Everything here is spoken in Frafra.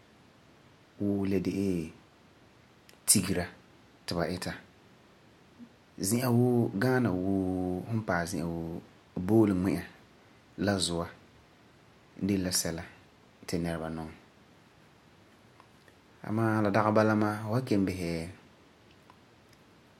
bini. Ghana woo, fu paɛ zi'an woo, booli ŋmɛ'a la zua de la sɛla ti nɛreba nɔŋɛ. Amaa la dagi bala ma'a, fu wan kelum bisɛ